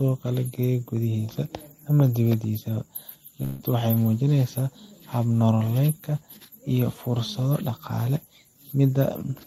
suuqna u leh gudaha iyo dibaddisaba. waxay muujinaysaa hab nololeed iyo fursado dhaqaale.